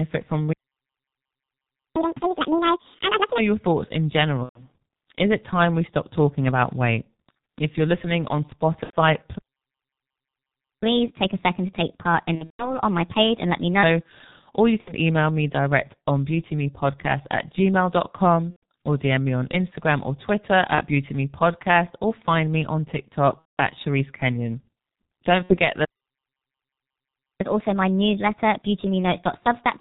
benefit from reading, please let me know. And I'd love to know your thoughts in general. Is it time we stop talking about weight? If you're listening on Spotify, please take a second to take part in the poll on my page and let me know. Or you email me direct on beautymepodcast at gmail.com or DM me on Instagram or Twitter at beautymepodcast or find me on TikTok at Charisse Kenion. Don't forget, there's also my newsletter, beautymenotes.substack.com,